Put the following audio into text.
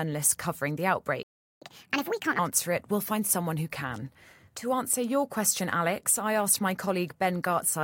journalists covering the outbreak. And if we can't answer it, we'll find someone who can. To answer your question, Alex, I asked my colleague Ben Gartside